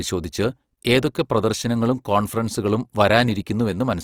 പരിശോധിച്ച് ഏതൊക്കെ പ്രദർശനങ്ങളും കോൺഫറൻസുകളും വരാനിരിക്കുന്നുവെന്ന്